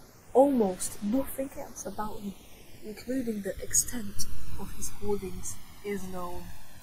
Almost nothing else about him, including the extent of his holdings, is known.